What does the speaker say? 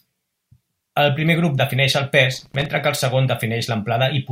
El primer grup defineix el pes, mentre que el segon defineix l'amplada i